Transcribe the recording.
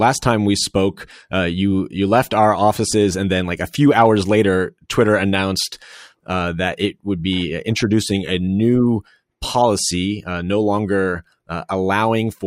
last time we spoke, uh, you you left our offices, and then like a few hours later, Twitter announced uh, that it would be introducing a new policy, uh, no longer uh, allowing for